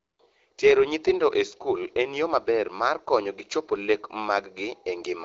Tero nyithindo e skul en yoo maber mar konyogi chopo lek maggi e ngima.